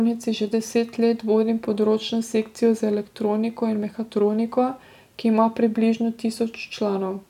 zbornici že deset let vodim področno sekcijo za elektroniko in mehatroniko, ki ima približno tisoč članov.